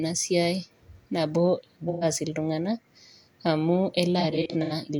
ena siai nabo epuo as iltung'ana amu kelo aret